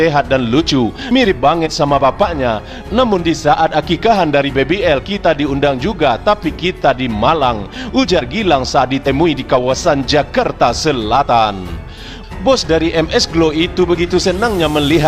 sehat dan lucu mirip banget sama bapaknya namun di saat akikahan dari Baby L kita diundang juga tapi kita di Malang ujar Gilang saat ditemui di kawasan Jakarta Selatan Bos dari MS Glow itu begitu senangnya melihat